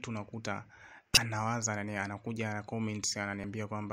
nakuta anawaza anani, anakuja na comments ananiambia kwamba